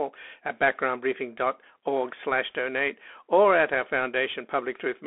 at backgroundbriefing.org slash donate or at our foundation,